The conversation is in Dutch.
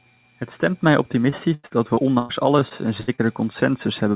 Het stemt mij optimistisch dat wij ondanks alles een zekere consensus hebben